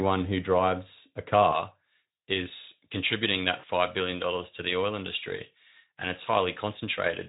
who drives a car is contributing that $5 billion to the oil industry, and it's highly concentrated.